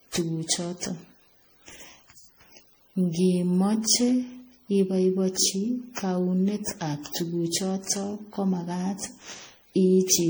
tuguuk chotoon, ingiip machei ibaibaichii kaunet ab tuguuk chotoon ko magaat ii